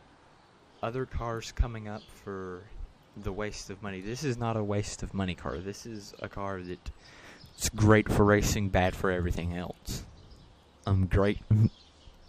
other cars coming up for the waste of money. This is not a waste of money car. This is a car that it's great for racing, bad for everything else. Um, great.